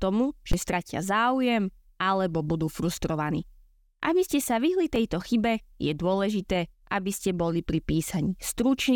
tomu, že stratia záujem alebo budú frustrovaní. Aby ste sa vyhli tejto chybe, je dôležité, aby ste boli pri písaní struční